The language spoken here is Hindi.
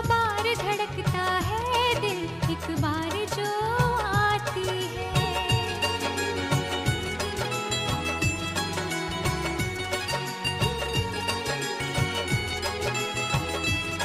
बार